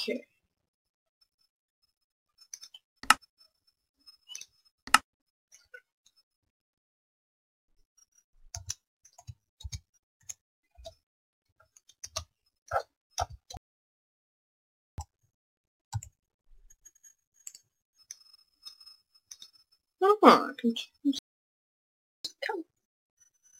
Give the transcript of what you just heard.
confused color.